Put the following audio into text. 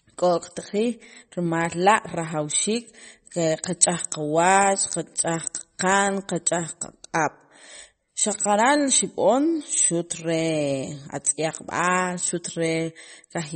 k'okt qiij rimal la rajawxiik que ka ch'aaj ka weech ka ch'aaj qak'aan ka ch'aaj qa q'aab' xaqara' li xib'oon xu'ut re aztiaqb'aal xu'ut re